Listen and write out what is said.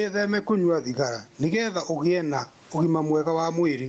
Wĩtheme kũnyua thigara nĩgetha ũgĩe na ũgima mwega wa mwĩrĩ.